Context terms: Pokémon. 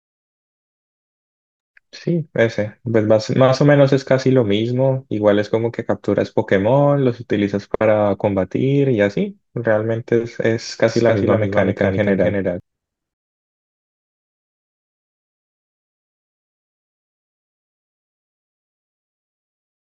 Sí, ese. Pues más, más o menos es casi lo mismo. Igual es como que capturas Pokémon, los utilizas para combatir y así. Realmente es, es casi la misma mecánica en general.